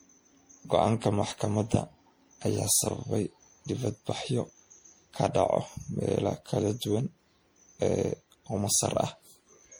Go’aanka maxkamadda ayaa sababay dibadbaxyo ka dhacay meelo kala duwan oo Masar ah.